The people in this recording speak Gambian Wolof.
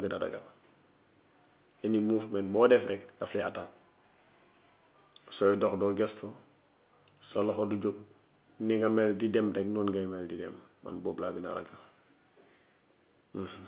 gën a ragal. Benn mofemen boo def rekk daf lay attak. Sooy dox doo gestu, sa loxo du jóg. Ni nga mel di dem rekk noon ngay mel. Man boob laa gën a ragal.